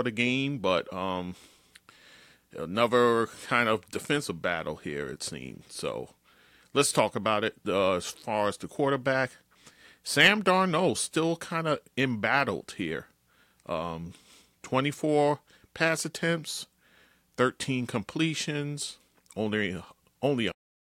of game, but um, another kind of defensive battle here, it seemed. So let's talk about it uh, as far as the quarterback. Sam Darnold still kind of embattled here. Um, 24 pass attempts, 13 completions, only only